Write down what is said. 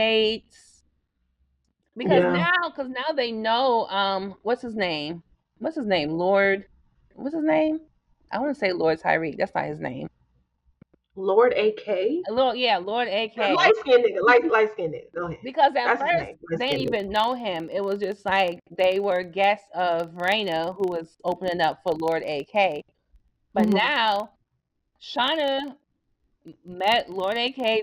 dates. Because yeah. now, because now they know. Um, what's his name? What's his name? Lord. What's his name? I want to say Lord Tyreek. That's not his name. Lord AK. Lord, yeah, Lord AK. Light skinned nigga, light light skinned nigga. Go ahead. Because at That's first they didn't even know him. It was just like they were guests of Raina, who was opening up for Lord AK. But mm-hmm. now, Shawna met Lord AK,